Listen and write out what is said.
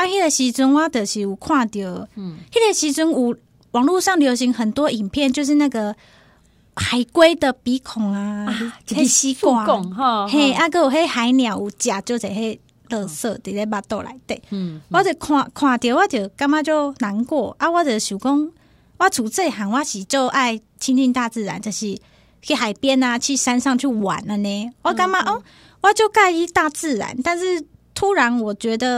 迄个时阵我就是有看到，嗯，迄个时阵我网络上流行很多影片，就是那个。海龟的鼻孔啊，嘿，阿有嘿，海鸟有食，就这些乐色，伫咧把肚内底。嗯，我就看看着我就感觉就难过啊！我就想讲，我做这一行我是就爱亲近大自然，就是去海边啊，去山上去玩了呢。我感觉哦？我就盖依大自然，但是突然我觉得